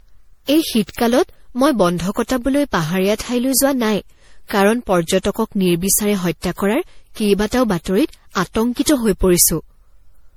এই শীতকালত মই বন্ধ কটাবলৈ পাহাৰীয়া ঠাইলৈ যোৱা নাই কাৰণ পৰ্যটকক নিৰ্বিচাৰে হত্যা কৰাৰ কেইবাটাও বাতৰিত আতংকিত হৈ পৰিছো।